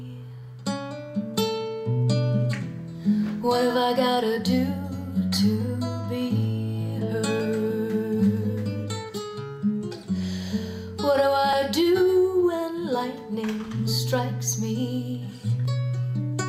What have I gotta do to be heard? What do I do when lightning strikes me?